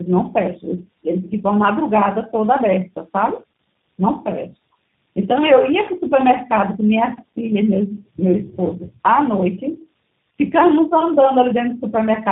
não fecham. Eles, eles ficam a madrugada toda aberta, sabe? Não fecham. Então eu ia para o supermercado com minhas filhas e meus, meu esposo à noite. Ficarmos andando ali dentro do supermercado